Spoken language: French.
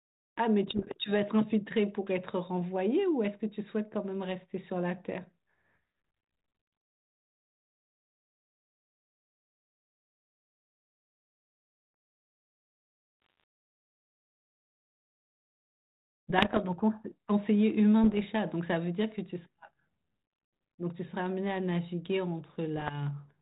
Ah, mais tu, tu vas être infiltré pour être renvoyé ou est-ce que tu souhaites quand même rester sur la Terre? D'accord, donc on- conseiller humain des chats. Donc ça veut dire que tu Donc tu seras amené à naviguer entre la,